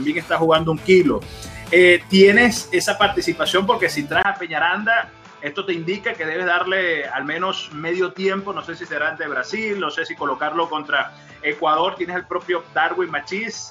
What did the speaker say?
también está jugando un kilo. Eh, tienes esa participación porque si traes a Peñaranda, esto te indica que debes darle al menos medio tiempo, no sé si será ante Brasil, no sé si colocarlo contra Ecuador, tienes el propio Darwin Machís,